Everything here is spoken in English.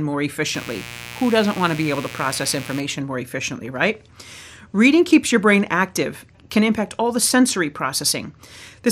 more efficiently. Who doesn't want to be able to process information more efficiently, right? Reading keeps your brain active, can impact all the sensory processing. This